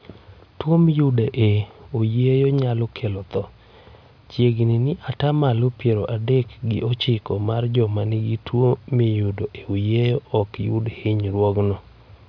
Tuo miyudo e oyieyo nyalo kelo tho; chiegni ni ata malo piero adek gi ochiko mar joma nigi tuo miyudo e oyieyo ok yud hinyruokno.